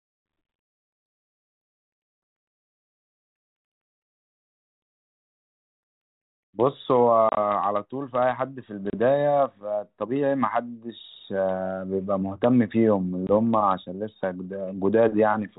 بص هو على طول في اي حد في البداية فالطبيعي ما حدش آه، بيبقى مهتم فيهم اللي هم عشان لسه جد- جداد يعني في